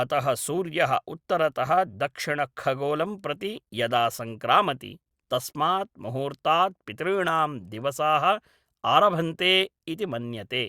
अतः सूर्यः उत्तरतः दक्षिणखगोलं प्रति यदा संक्रामति तस्मात् मुहूर्तात् पितॄणां दिवसाः आरभन्ते इति मन्यते।